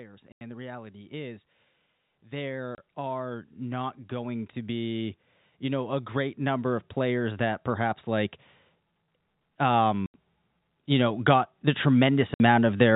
players and the reality is there are not going to be, you know, a great number of players that perhaps like, um, you know, got the tremendous amount of their